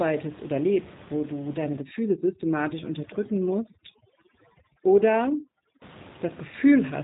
arbeitest oder lebst, wo du deine Gefühle systematisch unterdrücken musst oder das Gefühl